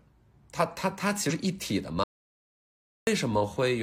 他他他其是一体的嘛。为什么会